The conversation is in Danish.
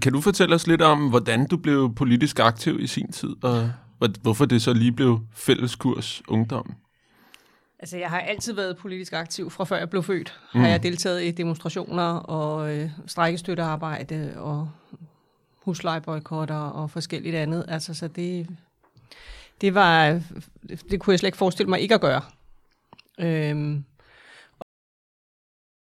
kan du fortælle os lidt om, hvordan du blev politisk aktiv i sin tid, og hvorfor det så lige blev fælleskurs ungdom? Altså, jeg har altid været politisk aktiv. Fra før jeg blev født mm. har jeg deltaget i demonstrationer og øh, strækkestøttearbejde og huslejeboykotter og forskelligt andet. Altså, så det, det var, det kunne jeg slet ikke forestille mig ikke at gøre. Øhm, og